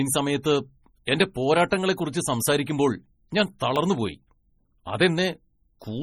സമയത്ത് എന്റെ പോരാട്ടങ്ങളെക്കുറിച്ച് സംസാരിക്കുമ്പോൾ ഞാൻ തളർന്നുപോയി. അതെന്നെ